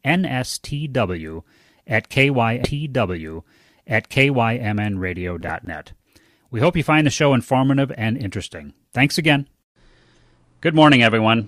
nstw at kymnradio.net. We hope you find the show informative and interesting. Thanks again. Good morning, everyone.